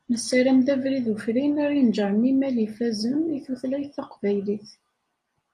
Nessaram d abrid ufrin ara ineǧren imal ifazen i tutlayt taqbaylit.